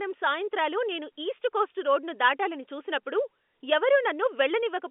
సాయంత్రాలు నేను east coast రోడ్ను దాటాలని చూసినప్పుడు, ఎవరూ నన్ను వెళ్ళనివ్వకపోతే